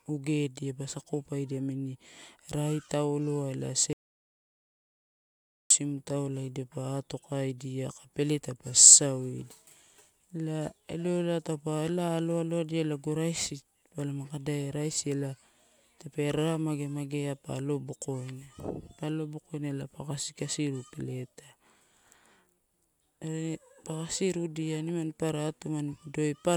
ugedia pa sakopaidia namini rai tauloai ela seim usim o taulai elia pa atokaidia ak peleua pa sasaudia. Elai elolai taupe ela aloaloadia, lago raisi pa lama kadaia, raisi ela tape rara mage magea pa alobokoina, pa alobokoina ela pa kasikasiru peletai. Are pa kasirudia nimani apara atumani podoi,